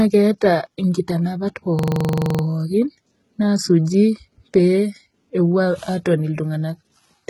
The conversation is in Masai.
keeta inkitanapat pookin naasuji pee epoi atoni iltunganak pookin